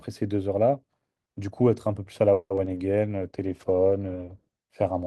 ces deux heures-là, du coup, être un peu plus à la one again, euh, téléphone, euh, faire à